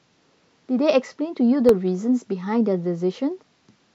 did they explain to you the reasons behind their decision